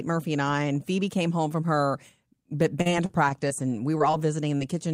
Murphy and I, and Phoebe came home from her band practice, and we were all visiting in the kitchen,